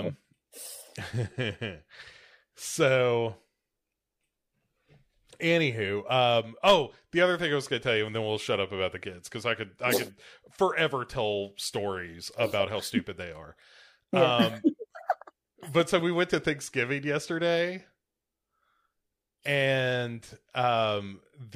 so. Anywho, um, oh, the other thing I was going to tell you, and then we'll shut up about the kids because I could I could forever tell stories about how stupid they are. Um, but so we went to Thanksgiving yesterday, and um,